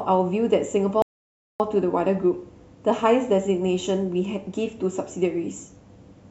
our view that Singapore to the wider group the highest designation we had give to subsidiaries